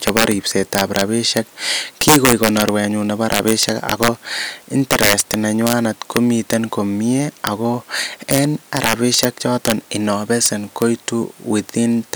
chebo ribseet ab rabishek, kigoek konorweet nyuun nebo rabishek amuun interest nenywanet komiten komyee ago en rabishek choton nobesen koitu within